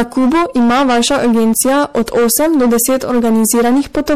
Kubo ima vaša agencija od osem do deset organiziranih